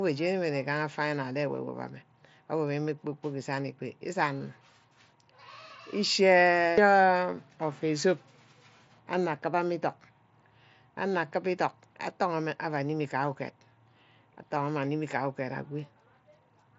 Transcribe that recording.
umuo-jeni nne gaha final ewop-ewop ame, ewop eme kpor-kpork esan îgo, esan mma, iseh sia offe sope anor akibame ìduck, anor kíba iduck, aduck mme attohom eh ava nnime ke uget, atton'homeh animi ke uget ago,